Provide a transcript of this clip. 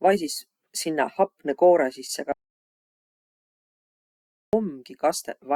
Vai sis sinnäq hapnõ koorõ sisse ka omgiq kastõq